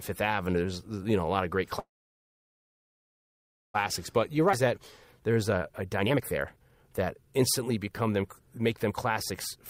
Fifth Avenue. There's you know a lot of great classics, but you're right. that there's a, a dynamic there that instantly become them make them classics